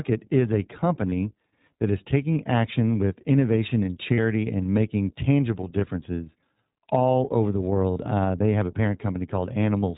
Bucket is a company that is taking action with innovation and charity and making tangible differences all over the world. Uh, they have a parent company called Animal